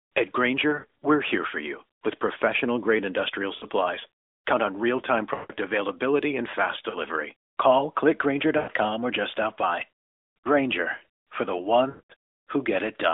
At Grainger, we're here for you with professional grade industrial supplies. Count on real time product availability and fast delivery. Call clickgrainger.com or just stop by. Grainger for the ones who get it done.